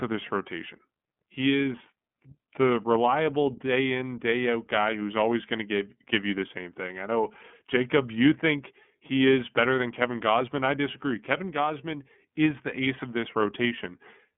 of this rotation. He is the reliable day in day out guy who's always going to give give you the same thing. I know Jacob, you think he is better than Kevin Gausman. I disagree. Kevin Gausman is the ace of this rotation.